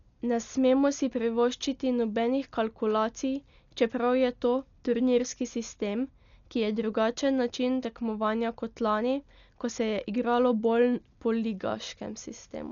Ne smemo si privoščiti nobenih kalkulacij, čeprav je to turnirski sistem, ki je drugačen način tekmovanja kot lani, ko se je igralo bolj po ligaškem sistemu.